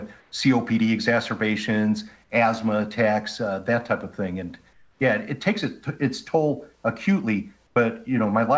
COPD exacerbations, asthma attacks, uh, that type of thing, and yeah, it takes it, its toll acutely. But you know, my